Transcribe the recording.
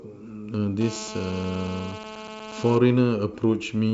err this err foreigner approached me